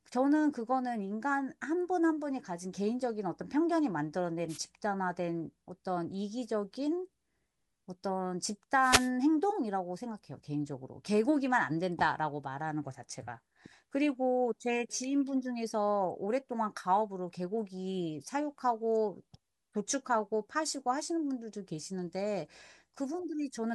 저는 그거는 인간 한 분 한 분이 가진 개인적인 어떤 편견이 만들어낸 집단화된 어떤 이기적인 어떤 집단 행동이라고 생각해요, 개인적으로. 개고기만 안 된다라고 말하는 것 자체가. 그리고 제 지인분 중에서 오랫동안 가업으로 개고기 사육하고 도축하고 파시고 하시는 분들도 계시는데 그분들이 저는